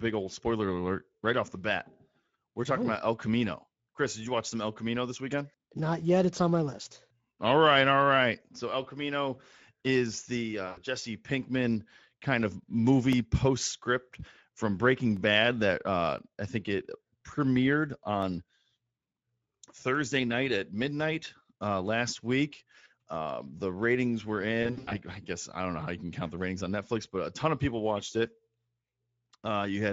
big old spoiler alert right off the bat. We're talking oh. about El Camino. Chris, did you watch some El Camino this weekend? Not yet. It's on my list. All right, all right. So El Camino is the uh, Jesse Pinkman kind of movie postscript from Breaking Bad that uh, I think it premiered on Thursday night at midnight uh, last week. Um, the ratings were in. I, I, guess I don't know how you can count the ratings on Netflix, but a ton of people watched it. Uh, you had